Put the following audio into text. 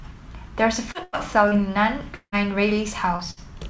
there is a food court selling Naan behind Ryley's house